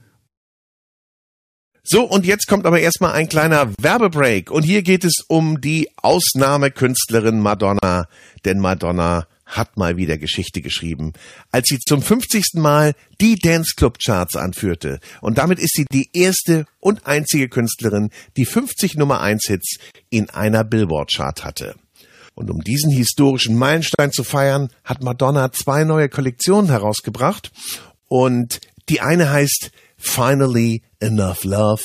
So, und jetzt kommt aber erstmal ein kleiner Werbebreak. Und hier geht es um die Ausnahmekünstlerin Madonna. Denn Madonna hat mal wieder Geschichte geschrieben, als sie zum 50. Mal die Dance Club Charts anführte. Und damit ist sie die erste und einzige Künstlerin, die 50 Nummer 1 Hits in einer Billboard Chart hatte. Und um diesen historischen Meilenstein zu feiern, hat Madonna zwei neue Kollektionen herausgebracht. Und die eine heißt Finally Enough Love,